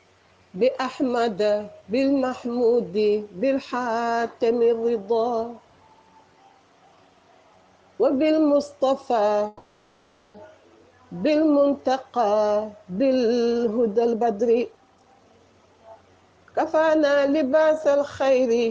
بأحمد بالمحمود بالحاتم الرضا وبالمصطفى بالمنتقى بالهدى البدر كفانا لباس الخير